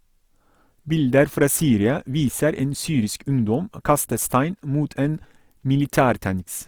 Bilder fra Syria viser en syrisk ungdom kaste stein mot en militærtanks.